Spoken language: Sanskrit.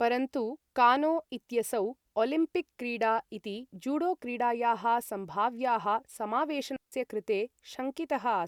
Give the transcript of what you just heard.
परन्तु कानो इत्यसौ, ओलम्पिक क्रीडा इति जूडो क्रीडायाः सम्भाव्याः समावेशनस्य कृते शङ्कितः आसीत्।